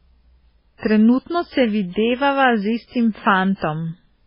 Trenutno se videvava z istim fantom.